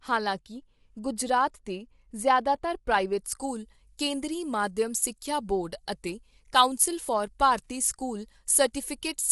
ਹਾਲਾਂਕਿ, ਗੁਜਰਾਤ ਦੇ ਜ਼ਿਆਦਾਤਰ ਪ੍ਰਾਈਵੇਟ ਸਕੂਲ ਕੇਂਦਰੀ ਮਾਧਿਅਮ ਸਿੱਖਿਆ ਬੋਰਡ ਅਤੇ ਕੌਂਸਲ ਫਾਰ ਭਾਰਤੀ ਸਕੂਲ ਸਰਟੀਫਿਕੇਟ